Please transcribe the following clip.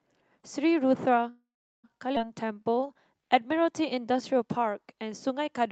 Sri Ruthra Kaliamman Temple Admiralty Industrial Park and Sungei Kadut